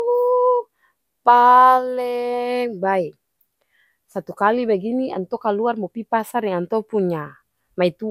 paleng bae. Satu kali bagini antua kaluar mo pi pasar deng antua punya maitua,